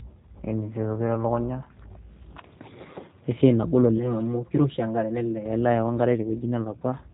ekindim sii aitotiro elukunya esiai nagol oleng amu kiroshi enkare nelelek ailo ayau enkare tewueji nelakua